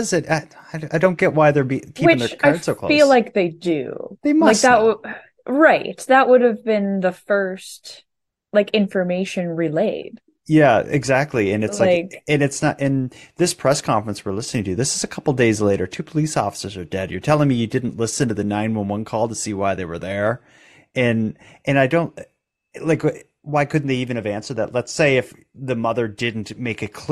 and i, I don't get why they're be, keeping Which their cards so close i feel like they do they must like that right that would have been the first like information relayed yeah, exactly. And it's like, like, and it's not in this press conference we're listening to. This is a couple days later. Two police officers are dead. You're telling me you didn't listen to the 911 call to see why they were there? And and I don't like why couldn't they even have answered that? Let's say if the mother didn't make it